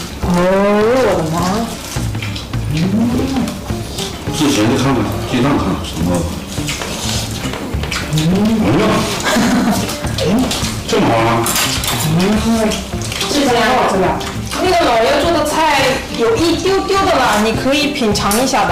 哎呦我的妈！嗯，之前的看看鸡蛋，看了什么？嗯，哎呀，哈哈哎，这么好呢？嗯，之前那个姥爷做的菜有一丢丢的辣，你可以品尝一下的。